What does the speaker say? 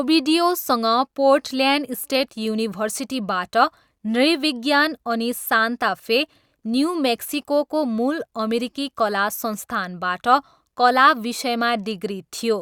रोबिडिओसँग Portland State युनिभर्सिटीबाट नृविज्ञान अनि सान्ता फे, न्यु मेक्सिकोको मूल अमेरिकी कला संस्थानबाट कला विषयमा डिग्री थियो।